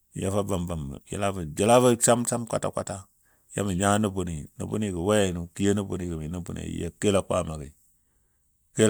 ya fou bambam yəla mə jilabɔ sam sam kwata kwata ya mə nya nəbuni, nəbuni gɔ we nə kiyo nəbuni gəmi. Nəbuni yɨ a kela